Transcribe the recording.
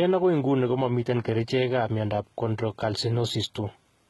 En agoi nguni komamamiten kerichek ap miondap chondrocalcinosis 2.